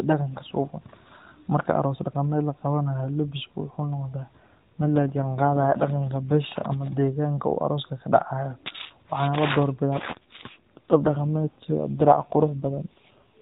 dhaqanka suuban. Marka aroos dhaqameed la qabanayo, labisku wuxuu noqdaa mid la jaanqaadaya dhaqanka beesha ama deegaanka uu arooska ka dhaco, waxaana la doorbidaa dhar dhaqameed sida dirac qurux badan